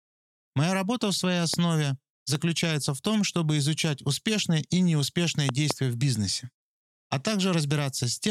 Моя работа в своей основе заключается в том, чтобы изучать успешные и неуспешные действия в бизнесе, а также разбираться с